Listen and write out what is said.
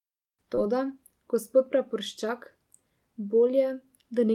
Toda, gospod praporščak, bolje, da